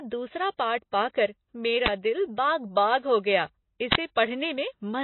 दूसरा पार्ट पाकर मेरा दिल बाग बाग हो गया। इसे पढ़ने में